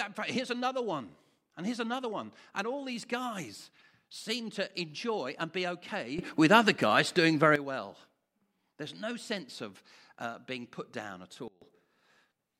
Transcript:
that, here's another one. And here's another one. And all these guys seem to enjoy and be okay with other guys doing very well. There's no sense of uh, being put down at all.